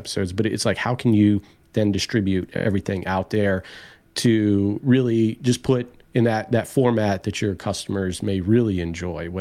episodes, but it's like, how can you then distribute everything out there to really just put in that that format that your customers may really enjoy,